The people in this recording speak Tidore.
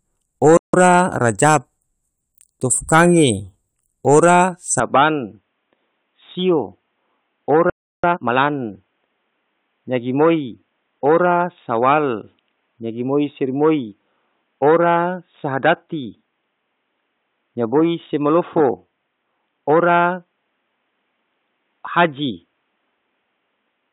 ora rajab, tufkange ora saban, sio ora malan, nyagi moi ora sawal, nyagi moi se rimoi ora sahdati, nyaboi se malofo ora haji.